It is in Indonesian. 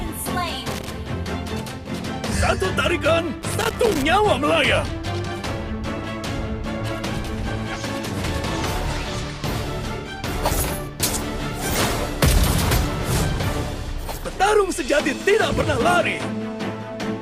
satu nyawa melayang. Petarung sejati tidak pernah lari.